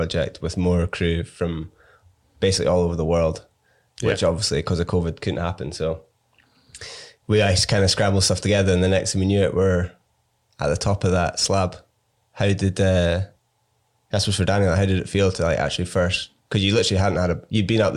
project with more crew from basically all over the world, which yeah. obviously because of COVID couldn't happen. So we I kind of scrambled stuff together, and the next thing we knew it, we're at the top of that slab. How did uh, that's was for Daniel? How did it feel to like actually first? Because you literally hadn't had a you'd been up